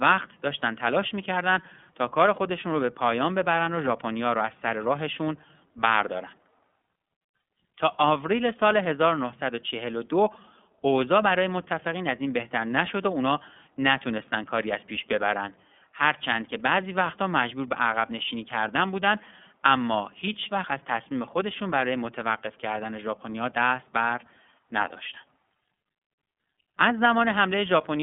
وقت داشتن تلاش میکردن تا کار خودشون رو به پایان ببرن و ژاپنیا رو از سر راهشون بردارن تا آوریل سال 1942 اوضاع برای متفقین از این بهتر نشد و اونا نتونستن کاری از پیش ببرن هرچند که بعضی وقتا مجبور به عقب نشینی کردن بودن اما هیچ وقت از تصمیم خودشون برای متوقف کردن ژاپنیا دست بر نداشتن. از زمان حمله ژاپنیا